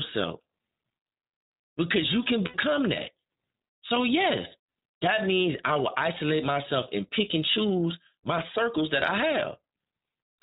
yourself. Because you can become that. So yes, that means I will isolate myself and pick and choose my circles that I have.